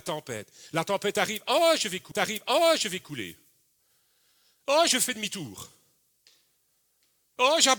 tempête. La tempête arrive, oh je vais couler. Oh je fais demi-tour. Oh